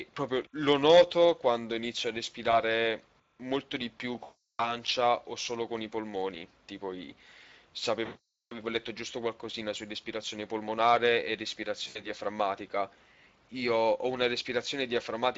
proprio lo noto quando inizio a respirare molto di più pancia o solo con i polmoni, tipo i... Sapevo, avevo letto giusto qualcosina su respirazione polmonare e respirazione diaframmatica, io ho una respirazione diaframmatica